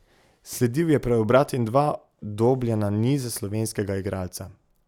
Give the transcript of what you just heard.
Sledil je preobrat in dva dobljena niza slovenskega igralca.